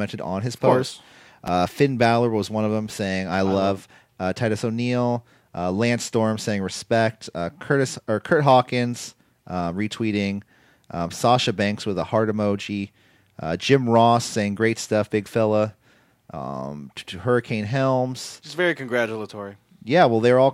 on his post. Uh, Finn Balor was one of them, saying, "I love uh, Titus O'Neil." Uh, Lance Storm saying respect. Uh, Curtis or Kurt Hawkins uh, retweeting. Um, Sasha Banks with a heart emoji. Uh, Jim Ross saying great stuff, big fella. Um, to, to Hurricane Helms. Just very congratulatory yeah, well, they're all